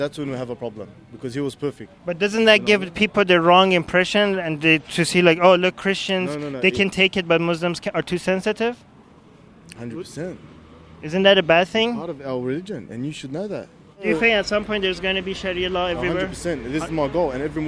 that's when we have a problem because he was perfect. But doesn't that you give know? people the wrong impression and they, to see like, oh look, Christians no, no, no. they it, can take it, but Muslims are too sensitive? Hundred percent. Isn't that a bad thing? It's part of our religion, and you should know that. Do you mm. think at some point there's going to be Sharia law everywhere? 100%. This is my goal and every